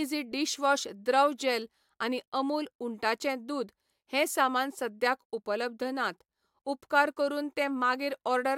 dishwash द्रव gel आनी अमूल उंटाचें दूद हें सामान सद्याक उपलब्ध नात, उपकार करून ते मागीर ऑर्डर